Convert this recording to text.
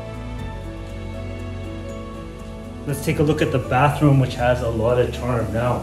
Let's take a look at the bathroom, which has a lot of charm now.